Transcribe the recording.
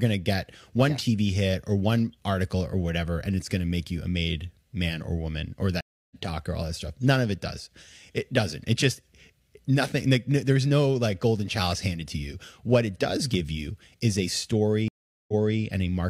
going to get one yeah. TV hit or one article or whatever, and it's going to make you a made man or woman or that talk or all that stuff. None of it does. It doesn't. It just nothing like there's no like golden chalice handed to you what it does give you is a story and a